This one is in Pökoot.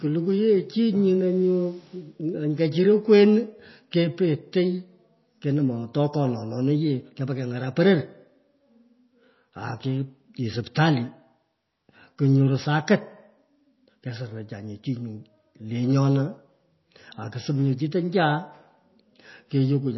kulukwu ye chi nyino nyu kechir okwen, kepetei kenomotoi konanoni yee, kepa keng’arak poror aa kep nye sipral, kunyoru sakit kesararacha nyu chi lenyona, akusop nyu chitonjaa, keyokucha